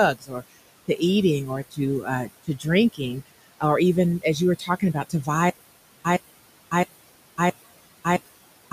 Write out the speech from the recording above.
drugs or to eating or to, uh, to drinking, or even, as you were talking about, to violence we